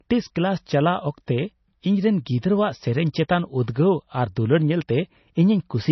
practice class ᱪᱟᱞᱟᱜ ᱚᱠᱛᱚ ᱤᱧᱨᱮᱱ ᱜᱤᱫᱽᱨᱟᱹᱣᱟᱜ ᱥᱮᱨᱮᱟᱧ ᱪᱮᱛᱟᱱ ᱩᱫᱽᱜᱟᱹᱣ ᱟᱨ ᱫᱩᱞᱟᱹᱲ ᱧᱮᱞᱛᱮ ᱤᱧᱤᱧ ᱠᱩᱥᱤ